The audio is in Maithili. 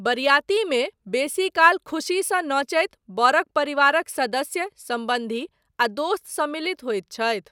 बरियातीमे बेसीकाल खुशीसँ नचैत बरक परिवारक सदस्य, सम्बन्धी आ दोस्त सम्मिलित होइत छथि।